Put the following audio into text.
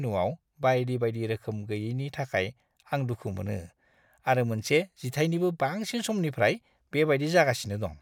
मेनुआव बायदि-बायदि रोखोम गैयैनि थाखाय आं दुखु मोनो आरो मोनसे जिथायनिबो बांसिन समनिफ्राय बेबायदि जागासिनो दं।